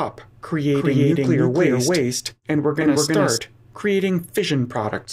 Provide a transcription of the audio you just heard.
creating nuclear waste and we're going to start creating fission products.